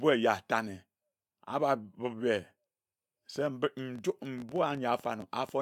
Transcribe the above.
mbui eye atane a babib wae se mbid nduk mbui anyi afarnor afone